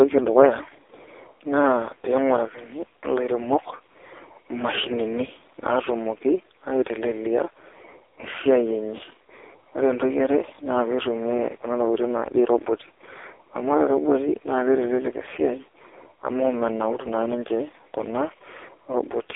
entoki edukuya na ping'urakini lairemok mashinini natumoki aitelelia esiai enye, ore entoki eare na peing'urakini kuna tokitin naji robot amu kitelelek esiai amu menauru kuna